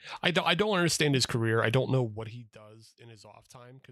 I don't I don't understand his career. I don't know what he does in his off time because it